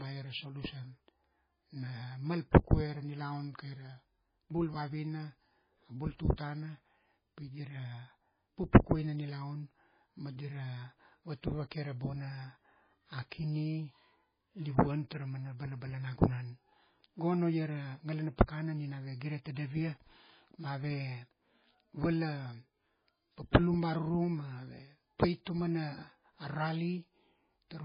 ba ia ra solution, na mal pukue ra nilaun kai ra bul vavina, bul tutana, pi dira pupukuai na nilaun ma dira vatur vake ra bona, a kini livuan ta ra mana bala bala nagunan. Gono ia ra ngala na pakana nina ave gire tadav ia ma ave vala papalum varurung, ma ave pait ta mana rally ta ra